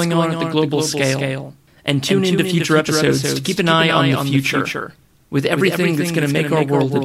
going on at the global scale? And tune into future episodes to keep an eye on the future, with everything that's going to make our world